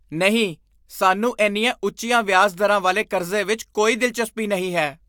ਨਹੀਂ! ਸਾਨੂੰ ਇੰਨੀਆਂ ਉੱਚੀਆਂ ਵਿਆਜ ਦਰਾਂ ਵਾਲੇ ਕਰਜ਼ੇ ਵਿੱਚ ਕੋਈ ਦਿਲਚਸਪੀ ਨਹੀਂ ਹੈ।